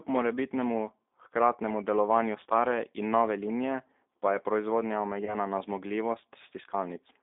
morebitnemu hkratnemu delovanju stare in nove linije pa je proizvodnja omejena na zmogljivost stiskalnic.